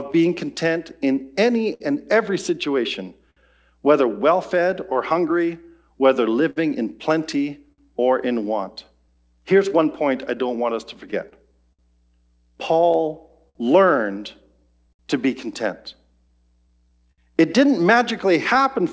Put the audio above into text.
of being content in any and every situation, whether well fed or hungry, whether living in plenty or in want. Here's one point I don't want us to forget Paul learned to be content. It didn't magically happen